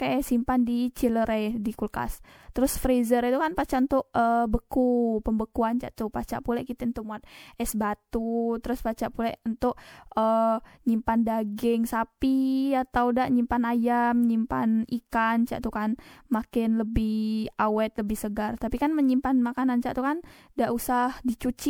makek e simpan di ciler e dikulkas terus freezere e itu kan pacak ontok e beku pembekuan cak tu pacak pulek dem tu muat es batu teros pacak pulek ontok e nyimpan dageng sapi atau dak nyimpan ayam nyimpan ikan cek tu kan maken lebih awet lebih segar kan men nyimpan makanan cak tu kan dak usah di